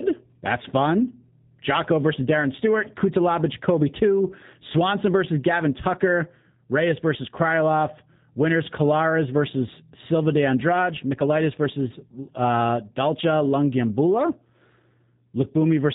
That's fun. Jotko versus Darren Stewart. Cutelaba Jacoby 2. Swanson versus Gavin Tucker. Reyes versus Krylov. Winners Kolaris versus Silva de Andrade. Mikolaitis versus uh, Dalcha Lungiambula. Lookboonmee versus